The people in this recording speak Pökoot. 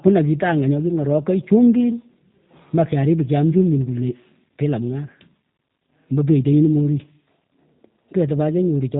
akuna kitangah nyoh kingorakay chumbin mekyaribu kyam chumbin kwileh bila mwagh omba peitah nyinih mih orih petah pat kenyoruh